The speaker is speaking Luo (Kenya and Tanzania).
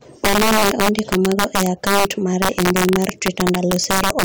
Oloo ne ondiko mago e akaunt mare e mbui mar twitter ndalo sero